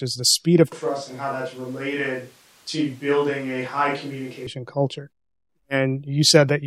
is the speed of trust and how that's related to building a high communication culture. And you said that